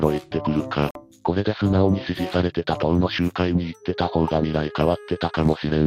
ろ行ってくるか。これで素直に支持されてた党の集会に行ってた方が未来変わってたかもしれん。